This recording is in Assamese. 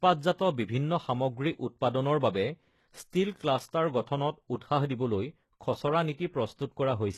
ইস্পাৎজাত বিভিন্ন সামগ্ৰী উৎপাদনৰ বাবে ষ্টীল ক্লাষ্টাৰ গঠনত উৎসাহ দিবলৈ খচৰা নীতি প্ৰস্তুত কৰা